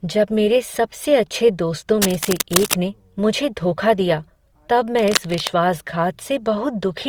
जब मेरे सबसे अच्छे दोस्तों में से एक ने मुझे धोखा दिया तब मैं इस विश्वासघात से बहुत दुखी